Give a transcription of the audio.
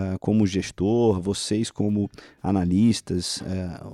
uh, como gestor, vocês como analistas, uh,